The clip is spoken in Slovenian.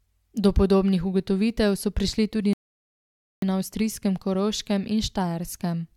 Do podobnih ugotovitev so prišli tudi na avstrijskem Koroškem in Štajerskem.